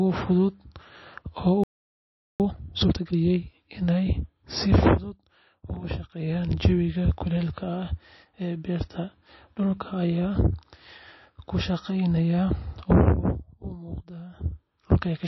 fudud oo u suurtagelinaya inay si fudud ugu shaqeeyaan jawiga kuleylka ah ee beerta. Dhulka ay ku shaqaynayaan wuxuu